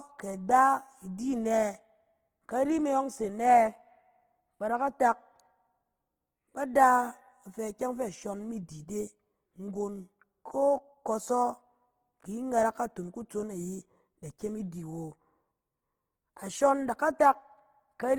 kɛ ada i di anɛ?, kari me yɔng se nɛ? Ba da ka tak. Bada, ba fɛ ikyɛng fɛ ashon mi di de, nggon ko kɔsɔ ki i ngarak naton kutsong ayi, da kyem i di awo. Ashon da ka tak kari